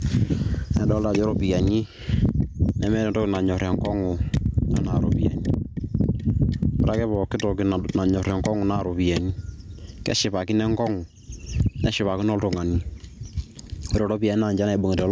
nadoolita ajo iropiyiani, nemeeta entoki nanyor enkongu naijo iropiyiani, ore aake pooki toki nanyor enkongu naa iropiyiani. keshipakino enkong'u, neshipakino oltungani ore iropiyiani naa ninche naaibung'ita ele